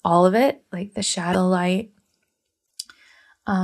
all of it, like the shadow, the light,